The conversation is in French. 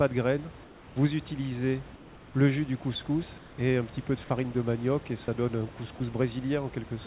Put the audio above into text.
de graines, vous utilisez le jus du couscous et un petit peu de farine de manioc, et ça donne un couscous brésilien en quelque